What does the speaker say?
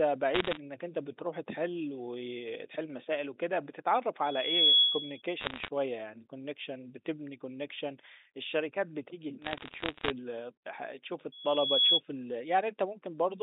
بعيدا انك انت بتروح تحل وتحل مسائل وكده بتتعرف على ايه كوميونيكيشن شويه يعني كونكشن بتبني كونكشن الشركات بتيجي هناك تشوف ال... تشوف الطلبه تشوف ال... يعني انت ممكن برضو